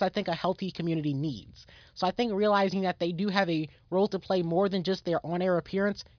I think a healthy community needs. So I think realizing that they do have a role to play more than just their on air appearance,